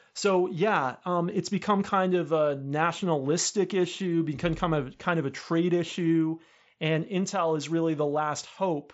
So yeah, um, it's become kind of a nationalistic issue, become kind of kind of a trade issue, and Intel is really the last hope